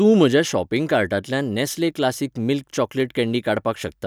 तूं म्हज्या शॉपिंग कार्टांतल्यान Nestle classic milk chocolate candy काडपाक शकता?